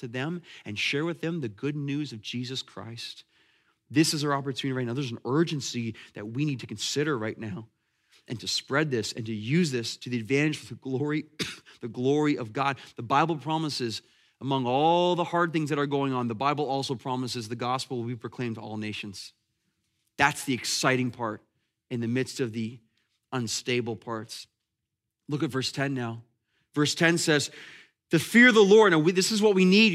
to them and share with them the good news of Jesus Christ. This is our opportunity right now. There's an urgency that we need to consider right now and to spread this and to use this to the advantage for the glory, the glory of God. The Bible promises, among all the hard things that are going on, the Bible also promises the gospel will be proclaimed to all nations. That's the exciting part in the midst of the unstable parts. Look at verse 10 now. Verse 10 says, The fear of the Lord, now we, this is what we need.